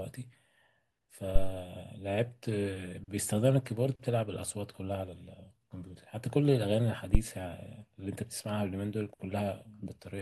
دلوقتي فلعبت باستخدام الكيبورد بتلعب الاصوات كلها على الكمبيوتر حتى كل الاغاني الحديثه اللي انت بتسمعها اليومين دول كلها بالطريقه